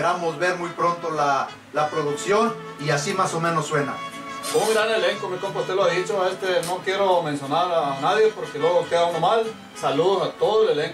Esperamos ver muy pronto la, la producción y así más o menos suena. Un gran elenco, mi compa, usted lo ha dicho, este, no quiero mencionar a nadie porque luego queda uno mal. Saludos a todo el elenco